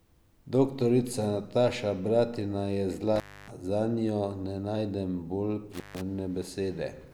Doktorica Nataša Bratina je zlata, zanjo ne najdem bolj primerne besede.